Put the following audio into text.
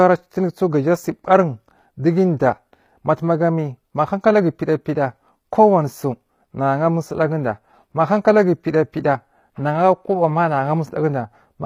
ara citiri so gara si bariniun dugu diyya matumagamiyi ma hankalagu pida pida kowani su nagu aha ahamusudaguda mahankalagu pidapida, nagu ahamusuda guda